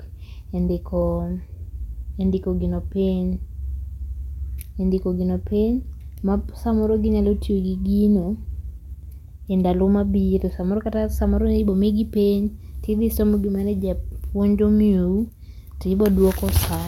e ndiko gino piny e ndiko gino piny masamoro ginyalo tiyo gi gino e ndalo ma biro,. Samoro kata samoro ibo mi gi penj ibisomo gima ne japuonj omiyo u tibiduoko sa